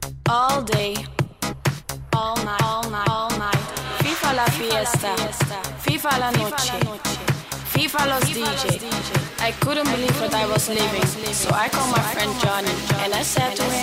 all day, all night, all night, all night. viva la fiesta, viva la noche, viva los DJ. I couldn't believe what I was living, so I called my friend Johnny and I said to him,